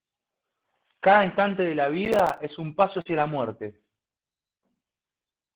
Cada instante de la vida es un paso hacia la muerte.